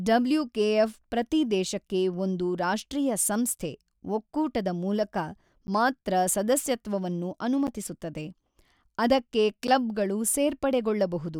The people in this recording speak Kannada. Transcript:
ಡಬ್ಲ್ಯುಕೆಎಫ್ ಪ್ರತಿ ದೇಶಕ್ಕೆ ಒಂದು ರಾಷ್ಟ್ರೀಯ ಸಂಸ್ಥೆ/ಒಕ್ಕೂಟದ ಮೂಲಕ ಮಾತ್ರ ಸದಸ್ಯತ್ವವನ್ನು ಅನುಮತಿಸುತ್ತದೆ, ಅದಕ್ಕೆ ಕ್ಲಬ್‌ಗಳು ಸೇರ್ಪಡೆಗೊಳ್ಳಬಹುದು.